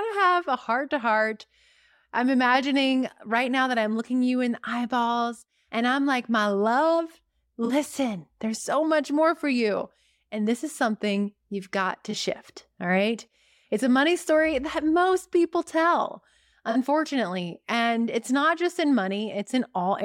going to have a heart to heart. I'm imagining right now that I'm looking you in the eyeballs and I'm like, my love, listen, there's so much more for you. And this is something you've got to shift. All right. It's a money story that most people tell, unfortunately. And it's not just in money, it's in all